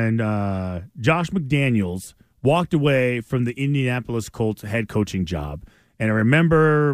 uh, Josh McDaniels walked away from the Indianapolis Colts head coaching job. And I remember